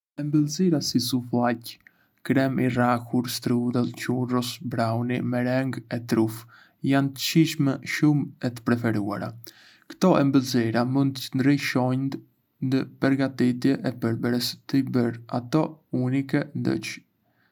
Ëmbëlsira si sufllaqe, krem i rrahur, strudel, churros, brownie, merengë e trufe jandë të shijshme e shumë të preferuara. Ktò ëmbëlsira mund të ndryshojndë ndë përgatitje e përbërës, të i bërë ato unike ndë çdo